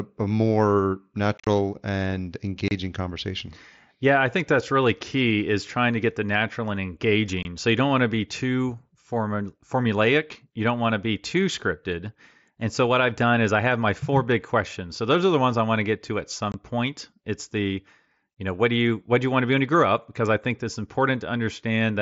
a more natural and engaging conversation yeah i think that's really key is trying to get the natural and engaging so you don't want to be too form- formulaic you don't want to be too scripted and so what I've done is I have my four big questions. So those are the ones I want to get to at some point. It's the, you know, what do you what do you want to be when you grow up? Because I think it's important to understand